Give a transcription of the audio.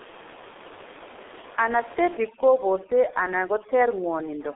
Anaesthetic kobosee ala koter ng'wonindo